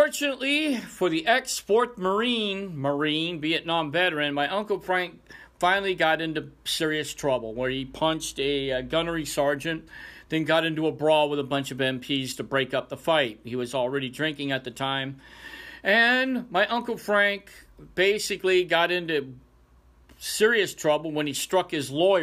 unfortunately, for the ex 4th Marine, Marine, Vietnam veteran, my Uncle Frank finally got into serious trouble where he punched a, a gunnery sergeant, then got into a brawl with a bunch of MPs to break up the fight. He was already drinking at the time. And my Uncle Frank basically got into serious trouble when he struck his lawyer,